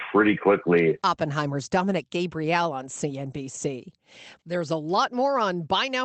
pretty quickly. Oppenheimer's Dominick Gabriele on CNBC. There's a lot more on Buy Now,